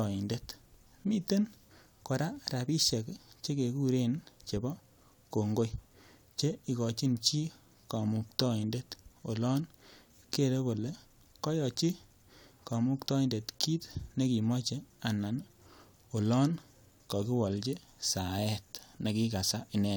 Miten koraa rabishek ii che keguren chebo kongoi che igochin chi komuktoindet olon gere kole koyochi komuktoindet kit nekimoche anan olon kokiwolchi saet nekikasaa inendet